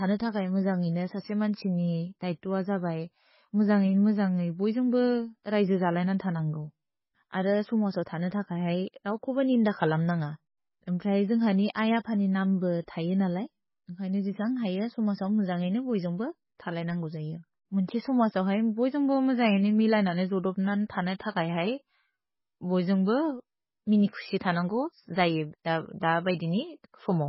थने थकै मुजन्गिने, ससे मन्क्सिनि दैत्तु अज बै, मुजन्गिने मुजन्गिने बोइजोन्ग्ब रैजिज लै नन् थनन्गो। अर सोमसो थने थकै है, लौ कोब निन्द खलम् नन्ग। म्प्रए है जिन्घनि अय पनिनम्ब थैयो नलै, नन्ग्कैन जिसन्ग् हैय सोमसो मुजन्गिने बोइजोन्ग्ब थलै नन्गो जैयो। मुन्ति सोमसो है, बोइजोन्ग्ब मुजन्गिने मिलै नने जोतोब् नन् थने थकै है, बोइजोन्ग्ब मिनिकुक्सि थनन्गो जैब् द बैदिनि फोमो